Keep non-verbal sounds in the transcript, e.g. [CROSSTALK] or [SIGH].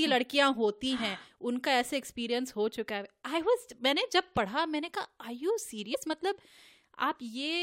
[LAUGHS] लड़कियां होती हैं उनका ऐसे एक्सपीरियंस हो चुका है आई वॉज मैंने जब पढ़ा मैंने कहा आई यू सीरियस मतलब आप ये